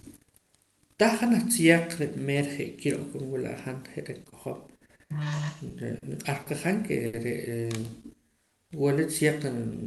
Tah janaj tziyaq re' meer je' kiro'ka nwula' han je' reh nkojom re' niq'ar qa han ke re'e wula tziyaq